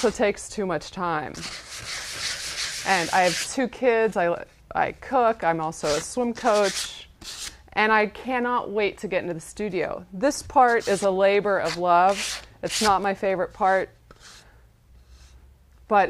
takes too much time. And I have two kids. I, I cook. I'm also a swim coach. And I cannot wait to get into the studio. This part is a labor of love. It's not my favorite part, but